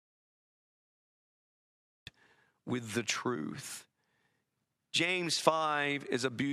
admonished. with the truth. James 5 is a